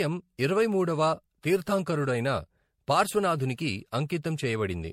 ఇరవైమూడవ తీర్థంకరుడైన పార్శ్వనాథునికి అంకితం చేయబడింది.